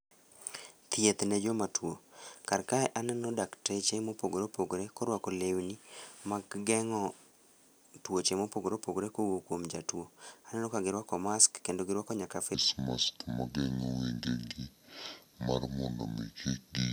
Thieth ne jomatuo. karkae aneno dakteche mopogore opogore korwako lewni mag geng'o tuoche mopogore opogore kowuok kuom jatuo. Aneno ka giruako mask kendo giruako nyaka face mask mageng'o wengegi mar mondo omi kik